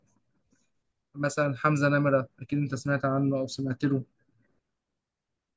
مثلا حمزة نمرة أكيد أنت سمعت عنه أو سمعت له